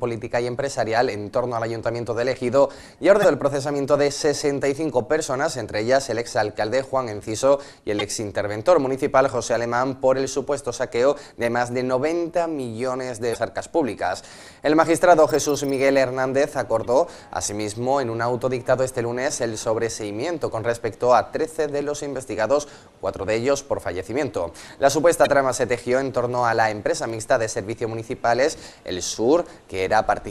política y empresarial en torno al ayuntamiento de Ejido y ha ordenado el procesamiento de 65 personas, entre ellas el exalcalde Juan Enciso y el exinterventor municipal José Alemán por el supuesto saqueo de más de 90 millones de las arcas públicas. El magistrado Jesús Miguel Hernández acordó, asimismo, en un auto dictado este lunes el sobreseimiento con respecto a 13 de los investigados, cuatro de ellos por fallecimiento. La supuesta trama se tejió en torno a la empresa mixta de servicios municipales El Sur, que era